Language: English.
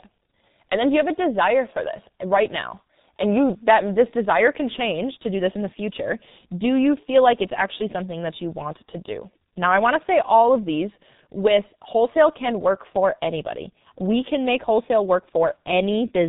and then do you have a desire for this right now and you that this desire can change to do this in the future do you feel like it's actually something that you want to do now i want to say all of these with wholesale can work for anybody we can make wholesale work for any